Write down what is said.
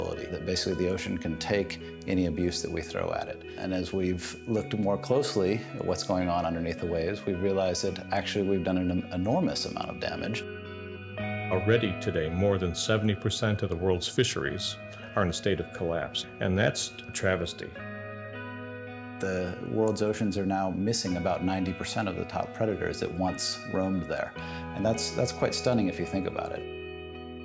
that basically the ocean can take any abuse that we throw at it. And as we've looked more closely at what's going on underneath the waves, we've realized that actually we've done an enormous amount of damage. Already today, more than 70% of the world's fisheries are in a state of collapse, and that's a travesty. The world's oceans are now missing about 90% of the top predators that once roamed there. And that's, that's quite stunning if you think about it.